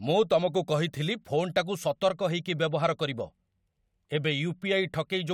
ମୁଁ ତମକୁ କହିଥିଲି ଫୋନ୍‌ଟାକୁ ସତର୍କ ହେଇକି ବ୍ୟବହାର କରିବ । ଏବେ ୟୁ.ପି.ଆଇ. ଠକେଇ